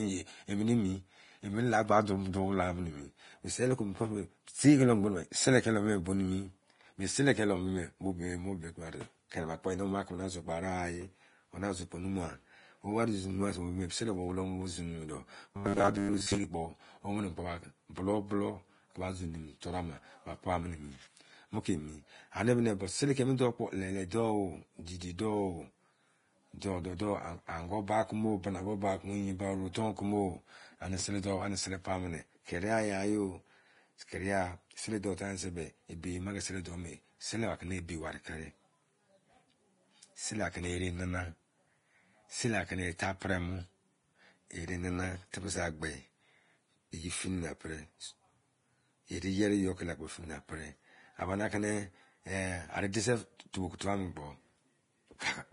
yinye. Imini emi. Imini la gba mudụ laanimi. Be sili kị ị lẹimọ bịyọ bọ nimi. Be sili kọn biyo la nimi. Be kimi be wo maa kini paa kumo san zọzọ kpọ arigha ba zọzọ koo mumugha mo ke mi. Ani bibi ni sili kẹ mọ dọu kpọ didi dọuo! Ango ba kumo! Bina ba kumo! Yin-ba ororo ton kumo! Ani sili-dou pa mịnị kirigha yai yo! Kirigha! Sili dọude tain sẹ ebi yi ama ki kọn sili dọu me sili akini ebi wari keri sili akini ere nana sili aki ni e ta pere mo ere nana. Tibi sa gbe. Eyi fini na pri. Eyi-yeri yi yọ ki lakpo fini'apri a ba ni akini ara dise tubo ki tua mọ kpo kọn